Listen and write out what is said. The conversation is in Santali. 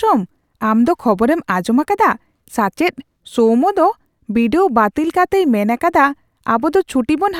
ᱟᱢ ᱫᱚ ᱠᱷᱚᱵᱚᱨᱮᱢ ᱟᱸᱡᱚᱢ ᱟᱠᱟᱫᱟ ? ᱥᱟᱪᱮᱫ ᱥᱳᱣᱢᱳ ᱫᱚ ᱵᱤᱰᱟᱹᱣᱮ ᱵᱟᱹᱛᱤᱞ ᱠᱟᱛᱮᱭ ᱢᱮᱱ ᱟᱠᱟᱫᱟ ᱟᱵᱩ ᱫᱚ ᱪᱷᱩᱴᱤᱵᱚᱱ